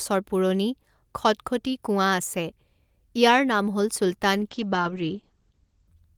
বছৰ পুৰণি খটখটি কুঁৱা আছে, ইয়াৰ নাম হ ল চুলতান কি বাৱড়ী।